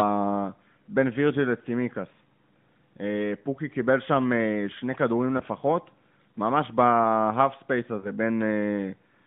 בין וירג'יל לצימיקס. אה, פוקי קיבל שם אה, שני כדורים לפחות, ממש בהאף ספייס הזה בין, אה,